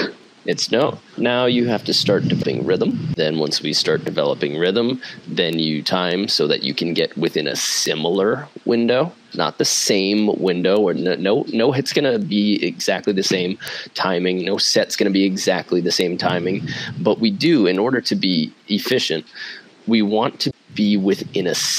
hit. It's no. Now you have to start developing rhythm. Then once we start developing rhythm, then you time so that you can get within a similar window, not the same window or no no, no hit's going to be exactly the same timing, no set's going to be exactly the same timing, but we do in order to be efficient, we want to be within a